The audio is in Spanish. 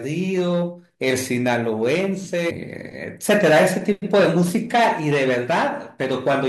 Perdido, El Sinaloense, eh, etcétera, ese tipo de música y de verdad, pero cuando